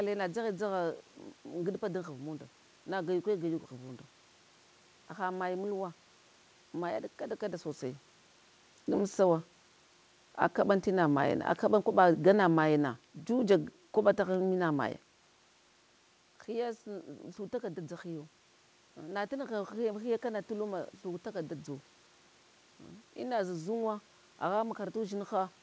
nadzaghe ndzagha un ngaɗpa dan ghuv munda, naga yuke gayuk ghvunda, haha maye mulwa mayaɗ kada kada sosai, gamsawa, akaban tina maya akaban an kwaɓa gana mayina jujag kwaɓa taghan mina maya, hiyasin thutaka da dzahiyu, an natanagh hiya hiya kana tuluna thutaka da dzu, an inaza zunwa agha makaranta udzinha.